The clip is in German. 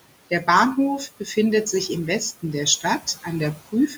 Der Bahnhof befindet sich im Westen der Stadt an der Prüfeninger